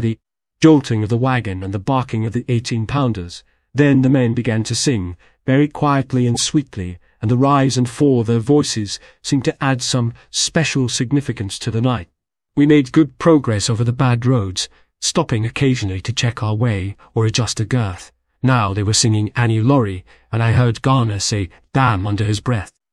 the jolting of the wagon and the barking of the eighteen-pounders. Then the men began to sing, very quietly and sweetly, and the rise and fall of their voices seemed to add some special significance to the night. We made good progress over the bad roads, stopping occasionally to check our way or adjust a girth. Now they were singing Annie Laurie, and I heard Garner say damn under his breath.